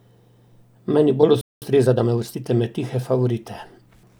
Meni bolj ustreza, da me uvrstite med tihe favorite.